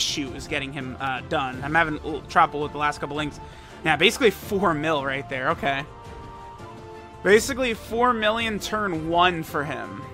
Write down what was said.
issues getting him uh, done. I'm having trouble with the last couple links. Yeah, basically 4 mil right there. Okay. Basically, 4 million turn 1 for him